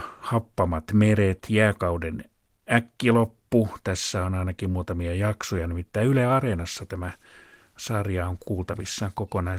happamat meret, jääkauden äkkiloppu. Tässä on ainakin muutamia jaksoja, nimittäin Yle Areenassa tämä sarja on kuultavissa